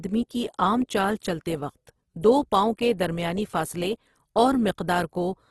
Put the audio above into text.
آدمی کی عام چال چلتے وقت دو پاؤں کے درمیانی فاصلے اور مقدار کو